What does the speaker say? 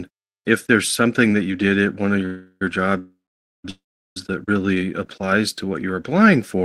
if there's something that you did at one of your jobs that really applies to what you're applying